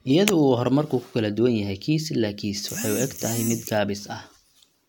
Iyadoo horumarku ku kala duwan yahay kiis ilaa kiis, waxay u egtahay mid gaabis ah.